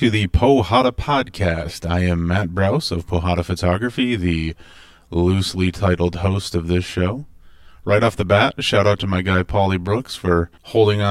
to the Porrada Podcast. I am Matt Brouse of Porrada Photography, the loosely titled host of this show. Right off the bat, shout out to my guy Paulie Brooks for holding on